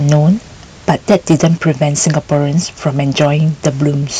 unknown but that didn't prevent Singaporeans from enjoying the blooms